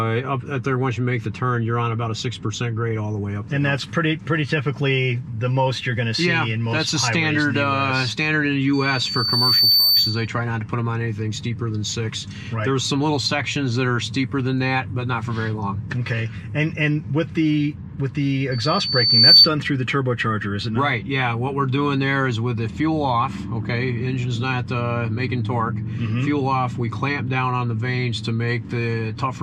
up, there once you make the turn, you're on about a six percent grade all the way up. There. And that's pretty pretty typically the most you're going to see yeah, in most. That's a standard in uh, standard in the U.S. for commercial trucks is they try not to put them on anything steeper than six. Right. There's some little sections that are steeper than that, but not for very long. Okay, and and with the with the exhaust braking, that's done through the turbocharger, isn't it? Right, yeah. What we're doing there is with the fuel off, okay, engine's not uh, making torque, mm -hmm. fuel off, we clamp down on the vanes to make the tougher